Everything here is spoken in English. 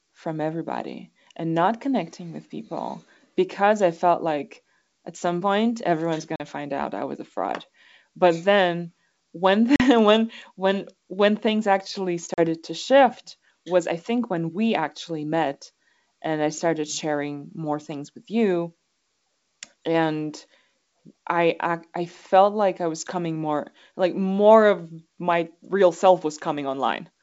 from everybody and not connecting with people because I felt like at some point everyone's going to find out I was a fraud. But then when the, when when when things actually started to shift, was I think when we actually met and I started sharing more things with you and I, I, I felt like I was coming more like more of my real self was coming online